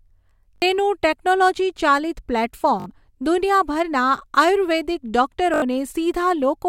તેનું ટૅક્નૉલૉજી ચાલિત પ્લેટફૉર્મ દુનિયાભરના આયુર્વેદિક ડૉક્ટરોને સીધા લોકો